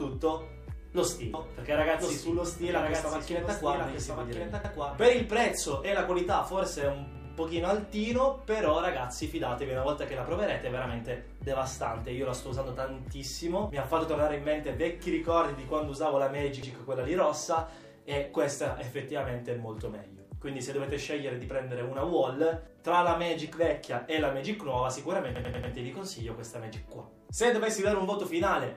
soprattutto lo stile, perché ragazzi sullo stile a questa macchinetta qua non gli si può dire niente. Per il prezzo e la qualità forse è un pochino altino, però ragazzi fidatevi, una volta che la proverete è veramente devastante. Io la sto usando tantissimo, mi ha fatto tornare in mente vecchi ricordi di quando usavo la Magic, quella lì rossa, e questa effettivamente è molto meglio. Quindi se dovete scegliere di prendere una wall, tra la Magic vecchia e la Magic nuova sicuramente vi consiglio questa Magic qua. Se dovessi dare un voto finale